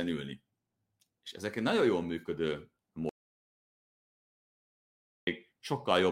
ülni. És ezek egy nagyon jól működő még sokkal jobb,